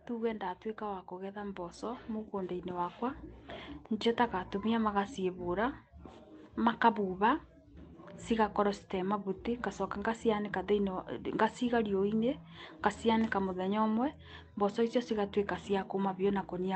tuge ndatuĩka wa kũgetha mboco mũgũnda-inĩ wakwa, njĩtaga atumia magacibũra, makabuba cigakorwo citarĩ mabuti ngacoka ngacianĩka, ngaciga riũa-inĩ ngacianĩka mũthenya ũmwe mboco icio cia cigatuĩka cia kũũma biũ na kũniara